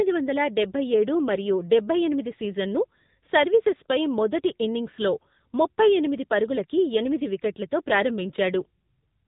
వందల డబ్బైఏడు మరియు డభై ఎనిమిది సీజన్ను సర్వీసెస్పై మొదటి ఇన్నింగ్స్లో ముప్పై ఎనిమిది పరుగులకి ఎనిమిది వికెట్లతో ప్రారంభించాడు.